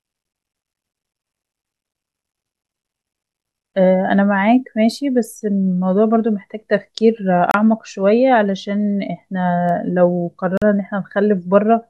آه، انا معاك ماشي بس الموضوع برضو محتاج تفكير آه، اعمق شوية علشان احنا لو قررنا ان احنا نخلف بره